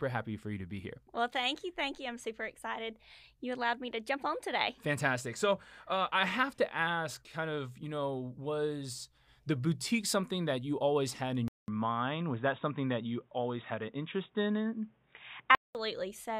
happy for you to be here. Well, thank you, thank you. I'm super excited. You allowed me to jump on today. Fantastic. So uh, I have to ask, kind of, you know, was the boutique something that you always had in your mind? Was that something that you always had an interest in? Absolutely. So